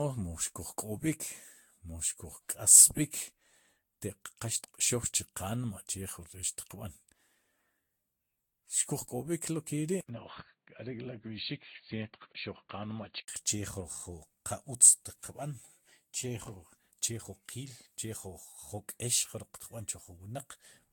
mu xkuj k'ob'ik mu xkuj k'osb'ik te'q qa xtq'xow chij qanma' che jun ri xtiqb'an, xkuj k'ob'ik lo keri'no'j are'k'la' kb'i'xik kq'xow qanma' chij che ju ju qa utz tiq b'an che jun q'iil che ju k'eex jroq tiq b'aan chu ju wnaq,